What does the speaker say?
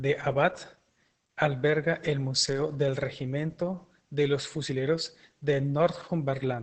del Abad alberga el Museo del Regimiento de los Fusileros de Northumberland..